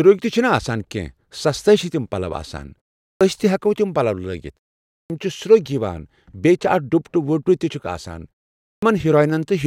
درٛوٚگۍ تہِ چھِنہٕ آسان کٮ۪نٛہہ سَستے چھِ تِم پلو آسان أسۍ تہِ ہیٚکو تِم پلو لٲگِتھ تِم چھِ سروٚگۍ یِوان بیٚیہِ چھِ اتھ ڈپٹہٕ وپٹہٕ تہِ چھُکھ آسان تِمن ہیٖرانٮ۪ن تہٕ